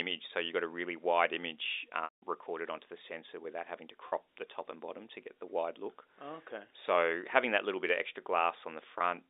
image. So you got a really wide image um, recorded onto the sensor without having to crop the top and bottom to get the wide look. Oh, okay. So having that little bit of extra glass on the front,